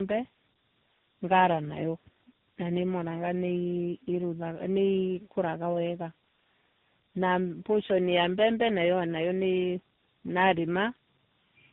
ngombe ngara nayo na nimonaga niikura wega na poshon ya mbembe nayo nindimaga